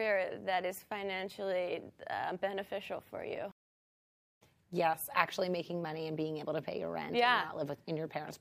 career that is financially uh, beneficial for you. Yes, actually making money and being able to pay your rent yeah. and not live in your parents'